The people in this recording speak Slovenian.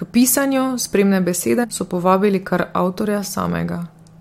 K pisanju spremne besede so povabili kar avtorja samega.